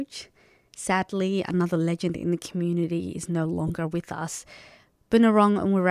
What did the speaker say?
Sadly, another legend in the community is no longer with us. Bunurong